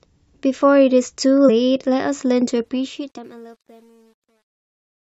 before it is too late let us learn to appreciate them and love them in return